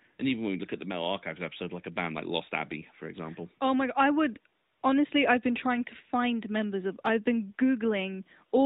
and even when we look at the Metal Archives episode, like a band like Lost Abbey, for example. Oh my! I would honestly, I've been trying to find members of. I've been googling all